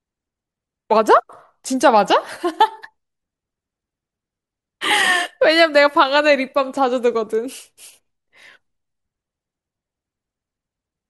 맞아? 진짜 맞아? 왜냐면 내가 방 안에 립밤 자주 두거든.